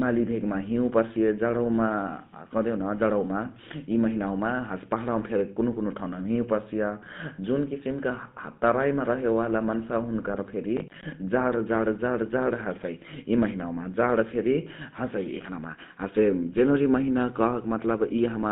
हिमाली भेगम हिउँ पर्सिय जाड्‌वामा कदेहुन जाडवामा इय महिनावामा... हसे पहाड वामा फेरि कुन कुन ठेउरामा हिउँ पर्सिया । जुन किसिमक तराइमा रहेवाला मन्सावा हुनका 'फेरि जाड जाड जाड हसइ इय महिनावामा जाड फेरि हसइयकरामा । हसे जेनवरी महिनाक कहक मतलब इय हमार